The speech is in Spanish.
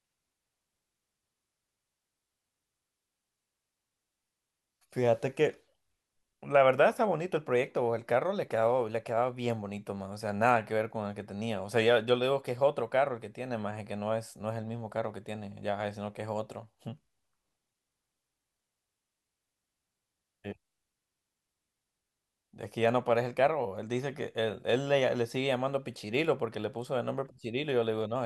Fíjate que la verdad está bonito el proyecto, vos. El carro le quedó, le quedaba bien bonito, más. O sea, nada que ver con el que tenía. O sea, ya, yo le digo que es otro carro el que tiene, maje, que no es, no es el mismo carro que tiene, ya, sino que es otro. Es que ya no parece el carro. Él dice que él, él le, le sigue llamando Pichirilo porque le puso de nombre Pichirilo. Y yo le digo, no,